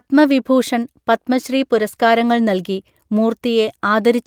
പത്മവിഭൂഷൺ, പത്മശ്രീ പുരസ്കാരങ്ങൾ നൽകി മൂർത്തിയെ ആദരിച്ചിട്ടുണ്ട്.